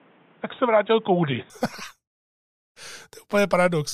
tak se vrátil koudy. to je úplně paradox.